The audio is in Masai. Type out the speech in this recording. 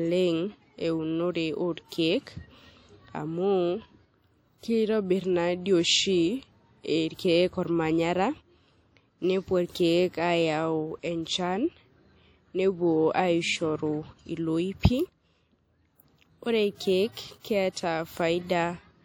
oleng' eunore orkeek amuu keitobirr naadi oshi irkeek olmanyara nepuo ilkeek ayau enchan, nepuo aishoru iloipi, ore irkeek keeta faida